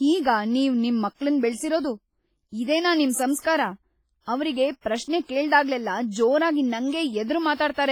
ಹೀಗಾ ನೀವ್ ನಿಮ್ ಮಕ್ಳನ್ ಬೆಳ್ಸಿರೋದು? ಇದೇನಾ ನಿಮ್‌ ಸಂಸ್ಕಾರ?! ಅವ್ರಿಗೆ ಪ್ರಶ್ನೆ ಕೇಳ್ದಾಗ್ಲೆಲ್ಲಾ ಜೋರಾಗಿ ನಂಗೇ ಎದ್ರು ಮಾತಾಡ್ತಾರೆ